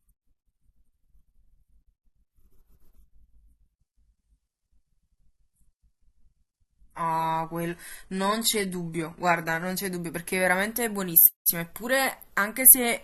Ah, quel... Non c'è dubbio, guarda, non c'è dubbio, perché è veramente buonissimo. Eppure, anche se